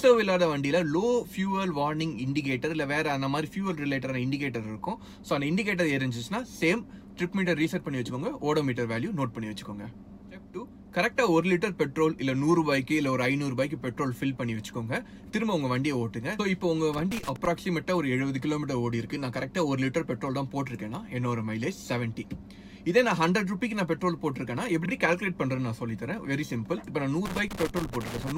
reserve இல்லாத வண்டியில் low fuel warning indicator இல்லை வேற அந்த மாதிரி ஃபியூவல் ரிலேட்டடான இண்டிகேட்டர் இருக்கும் ஸோ அந்த இண்டிகேட்டர் எரிஞ்சிச்சுன்னா சேம் ட்ரிப் மீட்டர் ரீசெட் பண்ணி வச்சுக்கோங்க ஓடோமீட்டர் வேல்யூ நோட் பண்ணி வச்சுக்கோங்க கரெக்டாக ஒரு லிட்டர் பெட்ரோல் இல்லை நூறுரூபாய்க்கு இல்லை ஒரு ஐநூறுபாய்க்கு பெட்ரோல் ஃபில் பண்ணி வச்சுக்கோங்க திரும்ப உங்கள் வண்டியை ஓட்டுங்க ஸோ இப்போ உங்கள் வண்டி அப்ராக்சிமேட்டாக ஒரு எழுபது கிலோமீட்டர் ஓடி இருக்கு நான் கரெக்டாக ஒரு லிட்டர் பெட்ரோல் தான் போட்டிருக்கேன்னா என்னோட மைலேஜ் செவன்ட்டி இதே நான் ஹண்ட்ரட் ருபிக்கு நான் பெட்ரோல் போட்டிருக்கேன்னா எப்படி கால்குலேட் பண்ணுறேன் நான் சொல்லித்தரேன் வெரி சிம்பிள் இப்போ நான் நூறுபாய்க்கு பெட்ரோல் போட்டிருக்கேன் ஸோ